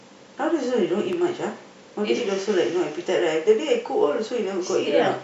nowadays also you don't eat much ah want to eat also like no appetite right that day I cook all you also got eat or not